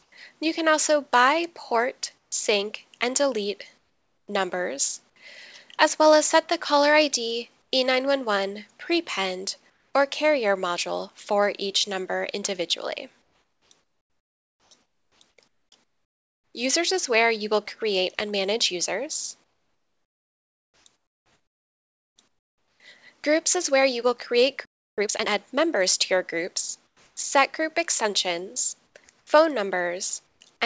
You can also buy, port, sync, and delete numbers, as well as set the caller ID E911, prepend, or carrier module for each number individually. Users is where you will create and manage users. Groups is where you will create groups and add members to your groups, set group extensions, phone numbers,